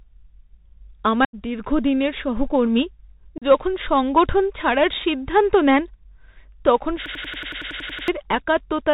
আমার দীর্ঘদিনের সহকর্মী যখন সংগঠন ছাড়ার সিদ্ধান্ত নেন, তখন একাত্মতার